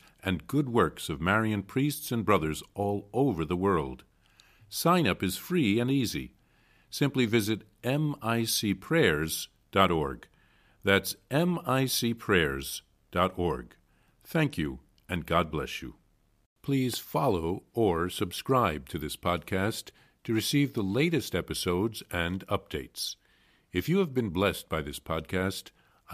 and good works of Marian priests and brothers all over the world. Sign up is free and easy. Simply visit micprayers.org. That's micprayers.org. Thank you, and God bless you. Please follow or subscribe to this podcast to receive the latest episodes and updates. If you have been blessed by this podcast,